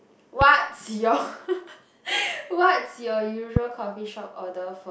what's your what's your usual coffee shop order